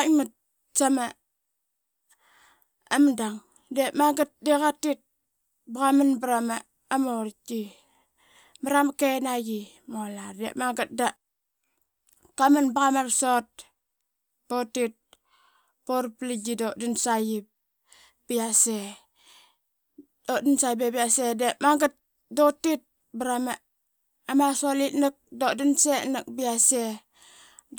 paitma sama dang de magat da qatit ba qaman brama orltki mrama kenaqi ma olarl da qaman baqa marl sut butit brama asolitak dut dan setnak ba yase